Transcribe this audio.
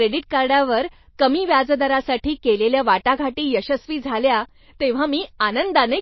credit कार्डावर कमी व्याजदरासाठी केलेल्या वाटाघाटी यशस्वी झाल्या तेव्हा मी आनंदानं